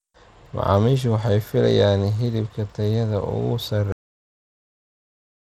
Macaamiishu waxay filayaan hilibka tayada ugu sarreeya